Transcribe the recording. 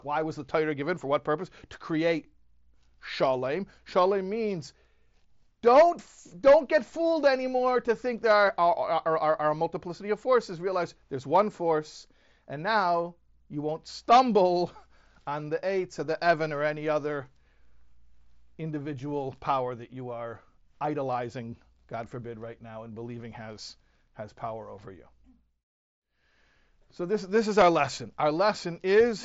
Why was the Torah given? For what purpose? To create shalom. Shalom means don't don't get fooled anymore to think there are, are, are, are, a multiplicity of forces. Realize there's one force, and now you won't stumble on the eights or the Evan or any other individual power that you are idolizing, God forbid, right now and believing has has power over you. So this, this is our lesson. Our lesson is